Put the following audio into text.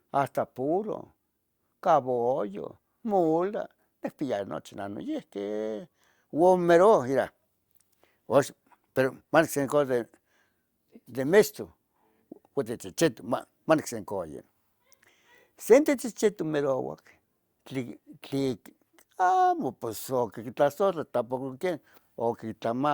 hasta puroh, cabolluh, mula. necpiaya noche ne noyihqui Uan meruh ira ox pero. de, de miston uan de chichitu ma manicsencoya. Sinti chichito merouac tli, tlic amo pos oquitlasohtlac. tampoco quien, o quitlamacah